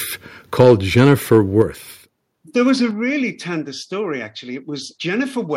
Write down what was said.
called Jennifer Worth there was a really tender story, actually. It was Jennifer Worth.